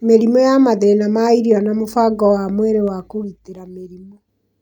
Mĩrimũ ya mathĩna ma irio na mũbango wa mwĩrĩ wa kũgitĩra mĩrimũ